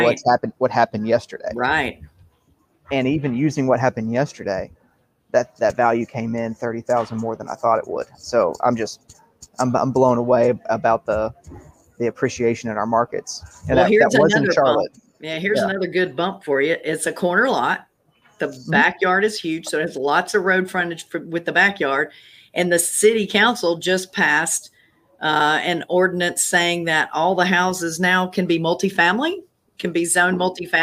what's happened what happened yesterday. Right. And even using what happened yesterday, that that value came in thirty thousand more than I thought it would. So I'm just I'm, I'm blown away about the the appreciation in our markets. And well, that, here's that was in Charlotte. Bump. Yeah, here's yeah. another good bump for you. It's a corner lot. The mm-hmm. backyard is huge, so it has lots of road frontage for, with the backyard. And the city council just passed uh, an ordinance saying that all the houses now can be multifamily, can be zoned mm-hmm.